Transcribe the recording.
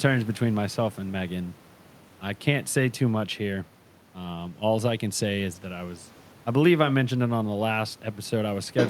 turns between myself and Megan. I can't say too much here. Um, All I can say is that I was, I believe I mentioned it on the last episode, I was scheduled